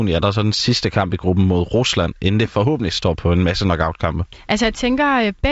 er der så den sidste kamp i gruppen mod Rusland, inden det forhåbentlig står på en masse knockout-kampe. Altså jeg tænker, øh,